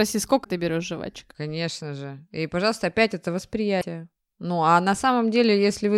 спроси, сколько ты берешь жвачек. Конечно же. И, пожалуйста, опять это восприятие. Ну, а на самом деле, если вы